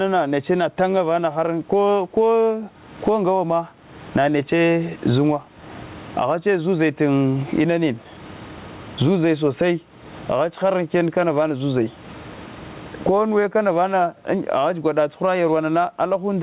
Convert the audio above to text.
inana nechma tannya vana ko ko nangawama neche zunwa aghacha zuzai ta inani zuzai sosai aghad har auken kana vana zuzai konuwa kana vana aghach gwada tsuhur an huda yarwana alachuda